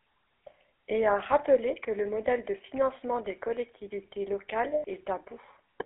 Et à rappeler que le modèle de financement des collectivités locales est à bout.